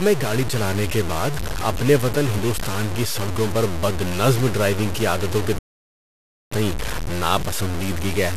میں گاڑی چلانے کے بعد، اپنے وطن ہندوستان کی سڑکوں پر بد نظم ڈرائیونگ کی عادتوں کے تئیں ناپسندیدگی کے